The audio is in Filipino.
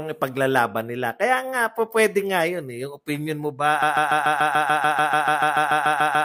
ang paglalaban nila. Kaya nga po pwede nga yun eh. Yung opinion mo ba